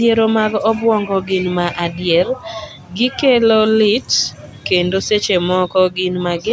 Midhiero mag obwongo gin ma adier, gi kelo lit, kendo seche moko gin mager